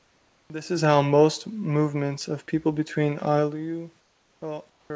This is how most movements of people between ayllu occurred.